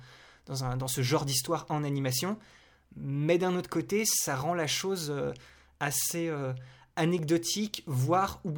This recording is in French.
dans, ce genre d'histoire en animation. Mais d'un autre côté, ça rend la chose euh, assez euh, anecdotique, voire